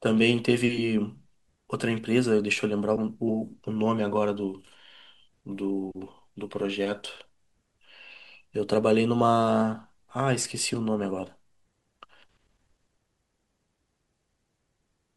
Também teve outra empresa, deixa eu lembrar o, o o nome agora do do, do projeto. Eu trabalhei numa. Ah, esqueci o nome agora.